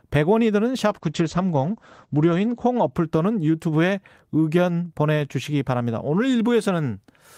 100원이 드는 샵 9730, 무료인 콩 어플 또는 유튜브에 의견 보내주시기 바랍니다. 오늘 1부에서는